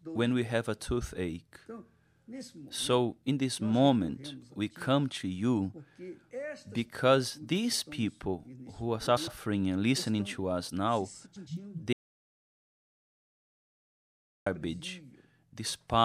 when we have a toothache. So, in this moment, we come to you because these people who are suffering and listening to us now, they garbage, despised,